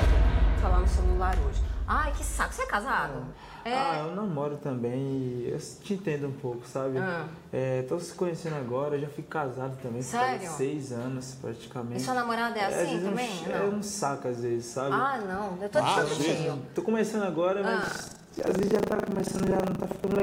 Falar no celular hoje. Ai, que saco, você é casado? É... Ah, eu namoro também eu te entendo um pouco, sabe? Ah. É, tô se conhecendo agora, já fui casado também Sério? por seis anos praticamente. E sua namorada é, é assim é também? Um, é um saco às vezes, sabe? Ah, não, eu tô ah, te cheio. Tô começando agora, ah. mas às vezes já tá começando, já não tá ficando